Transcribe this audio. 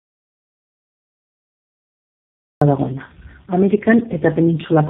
dagoena, Amerikan eta penintsulako